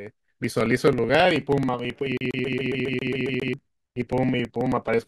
visualizo el lugar y pum, a- y, pu- y, y- y pum, y pum, aparezco en un baño y ya de- nada